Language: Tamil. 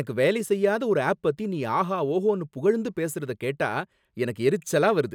எனக்கு வேலை செய்யாத ஒரு ஆப் பத்தி நீ ஆஹா ஓஹோன்னு புகழ்ந்து பேசறத கேட்டா எனக்கு எரிச்சலா வருது.